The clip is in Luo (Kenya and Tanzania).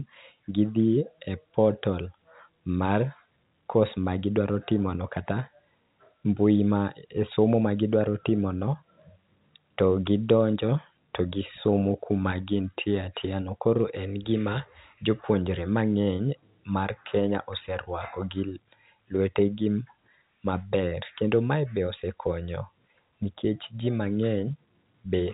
gi dhi e portal mar courses ma gi dwaro timo no kata e mbui ma e somo gi dwaro timo no to gi donjo to gi somo ku ma gin tiere atieya no koro en gi ma jopuonjre ma ng'eny mar Kenya oserwako gi lwete gi ma ber. Kendo mae be osekonyo nikech ji mang'eny be